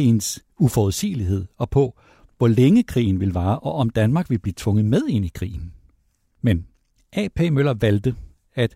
krigens uforudsigelighed og på, hvor længe krigen ville vare, og om Danmark ville blive tvunget med ind i krigen. Men A.P. Møller valgte at